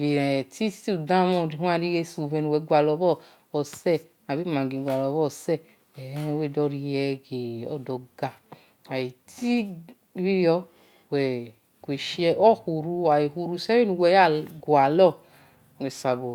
dan-mhon khuan-len righe si umhen nuwe gualor bho oge abi maggi nuwe gualor bhoa ose wi-do-rie ghe odo-ga ogha tin bhi-rio okhuru, ogha khuru se-bhe-enu-we ya gualor